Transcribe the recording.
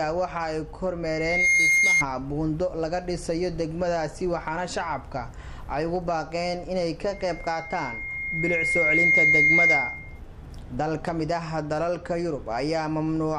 waxa ay ku hormeereen dhismaha buundo laga dhisayo degmadaasi waxaana shacabka ay ugu baaqeen inay ka qayb qaataan bilic soo celinta degmada dal ka mid ah dalalka yurub ayaa